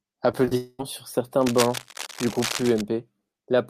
(Applaudissements sur certains bancs du groupe UMP.) La